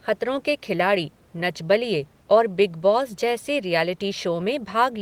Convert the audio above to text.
खतरों के खिलाड़ी, नच बलिए और big boss जैसे रिऐलिटी शो में भाग